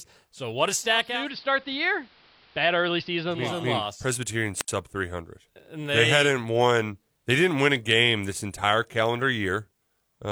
So what does Stackhouse do to start the year? Bad early season I mean, loss. Presbyterian sub 300. They, they, hadn't won. They didn't win a game this entire calendar year.